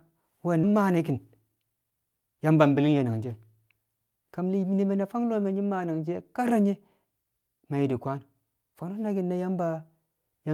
nwe̱ maa ne̱ ki̱n Yamba bi̱li̱ng ye̱ nangshi̱ e̱?. Kam ne̱ yim ne̱ me̱ na fang lo̱o̱ nyi̱ mmaa kar nye̱ ma nyi̱ kwaan fo̱no̱ naki̱n ne̱ Yamba,